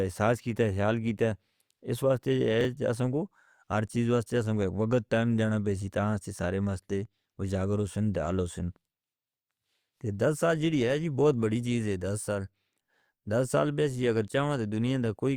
احساس کیتا ہے خیال کیتا۔ اس واسطے جیس جیسنگ کو ہر چیز واسطے جیسنگ کو وقت ٹائم جانا بے سی تاں سے سارے مسلے و جاغر سن دالہ سن دس سال جڑی ہے جی بہت بڑی چیز ہے دس سال دس سال بے اگر چاہوں تاں دنیاں دا کوئی